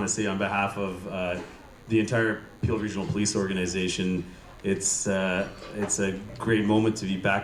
to say on behalf of uh, the entire Peel Regional Police Organization, it's it's a great moment to be back